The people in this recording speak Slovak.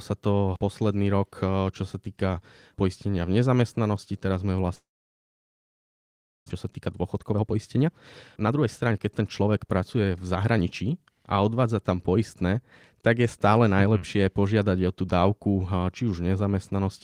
sa to posledný rok, čo sa týka poistenia v nezamestnanosti, teraz sme vlastne čo sa týka dôchodkového poistenia. Na druhej strane, keď ten človek pracuje v zahraničí a odvádza tam poistné, tak je stále mhm. najlepšie požiadať o tú dávku, či už nezamestnanosti